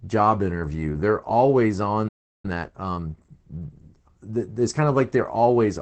job interview. They're always on that. Um, th- it's kind of like they're always